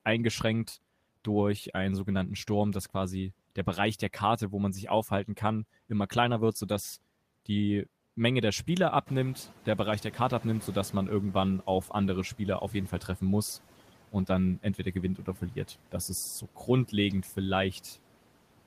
eingeschränkt durch einen sogenannten Sturm, dass quasi der Bereich der Karte, wo man sich aufhalten kann, immer kleiner wird, sodass die Menge der Spieler abnimmt, der Bereich der Karte abnimmt, sodass man irgendwann auf andere Spieler auf jeden Fall treffen muss und dann entweder gewinnt oder verliert. Das ist so grundlegend vielleicht